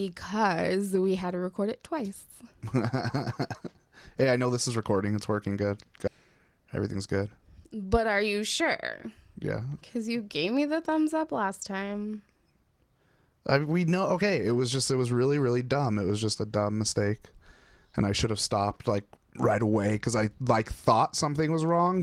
because we had to record it twice. hey, I know this is recording. It's working good. Got Everything's good. But are you sure? Yeah. Because you gave me the thumbs up last time. I, we know. Okay, it was just it was really really dumb. It was just a dumb mistake, and I should have stopped like right away because I like thought something was wrong,